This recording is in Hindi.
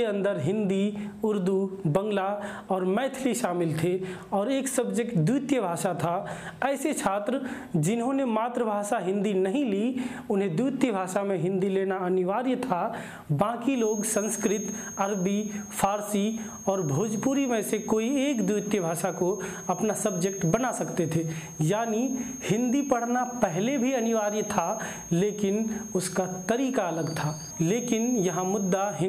अंदर हिंदी उर्दू बंगला और मैथिली शामिल थे और एक सब्जेक्ट द्वितीय भाषा था ऐसे छात्र जिन्होंने मातृभाषा हिंदी नहीं ली उन्हें द्वितीय भाषा में हिंदी लेना अनिवार्य था बाकी लोग संस्कृत अरबी फारसी और भोजपुरी में से कोई एक द्वितीय भाषा को अपना सब्जेक्ट बना सकते थे यानी हिंदी पढ़ना पहले भी अनिवार्य था लेकिन उसका तरीका अलग था लेकिन यहाँ मुद्दा